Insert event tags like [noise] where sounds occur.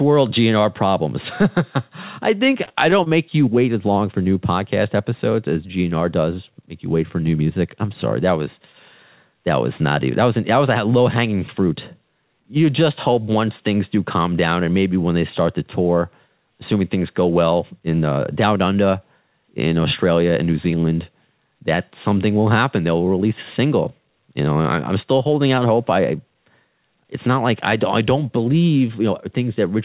world GNR problems. [laughs] I think I don't make you wait as long for new podcast episodes as GNR does make you wait for new music. I'm sorry, that was that was not even that was an, that was a low hanging fruit. You just hope once things do calm down, and maybe when they start the tour, assuming things go well in uh, Down Under, in Australia and New Zealand, that something will happen. They'll release a single. You know, I, am still holding out hope. I, I it's not like I, I don't believe you know things that Richard